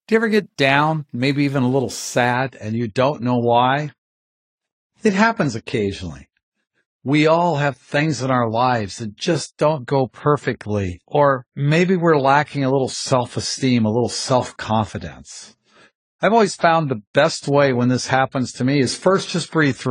Do you ever get down, maybe even a little sad, and you don't know why? It happens occasionally. We all have things in our lives that just don't go perfectly, or maybe we're lacking a little self esteem, a little self confidence. I've always found the best way when this happens to me is first just breathe through